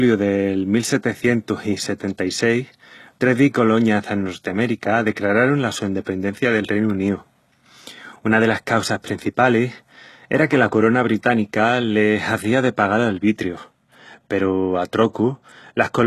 del mil setecientus i setenta-i-seis, trezi coloñas de Nortiamérica decrararun la su endependencia del Reinu Uníu. Una delas causas prencipalis era que la Corona Británica les hazía de pagal albitrius, peru a trocu las